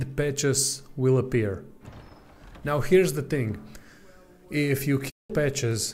patches will appear. Now here's the thing. If you kill patches,